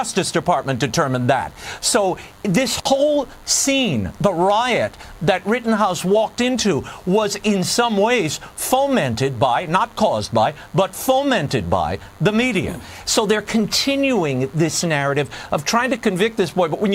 Justice Department determined that. So this whole scene, the riot that Rittenhouse walked into, into was in some ways fomented by, not caused by, but fomented by the media. So they're continuing this narrative of trying to convict this boy. But when